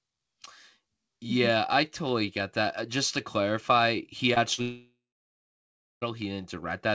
Yeah, I totally get that. Uh, just to clarify, he actually Metal. He didn't direct that.